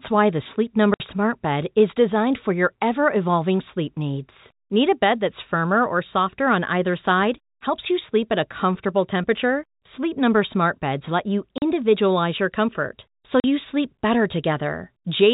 why the Sleep Number smart bed is designed for your ever-evolving sleep needs. Need a bed that's firmer or softer on either side? Helps you sleep at a comfortable temperature? Sleep Number smart beds let you individualize your comfort so you sleep better together. JD